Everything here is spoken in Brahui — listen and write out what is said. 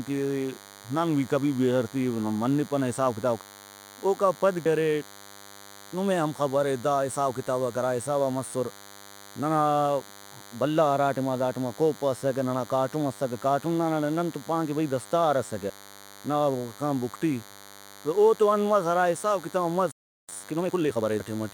کہ نن بھی کبھی بے غیرتی ئے نن منپنہ حساب کتاب اوکا پد کہ ارے نمے ہم خبرے دا حساب کتاباک ہرا حسابا مسُر ننا بھلا ہرا ٹائما دا ٹائما کوپہ اسکہ ننا کاٹم اسکہ کاٹم نا نن تو پان کہ بھئی دستار اسکہ نواب اکبر خان بگٹی اوتو انت مس ہرا حساب کتاب مس کہ نمے کلے خبرے ٹائما